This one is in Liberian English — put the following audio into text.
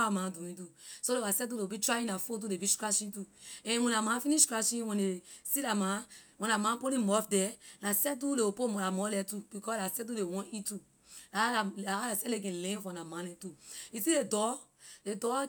our ma doing too so la seh too ley will be trying la foot ley be scratching too and when la my finish scratching when ley see la ma when la ma putting mouth the la seh too ley will put la the mouth too because la seh too ley want eat too la how la la how la seh ley can learn from la ma neh too. you see ley dog ley dog